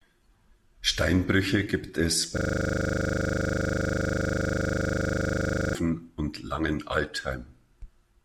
Steinbrüche gibt es bei Solnhofen und Langenaltheim.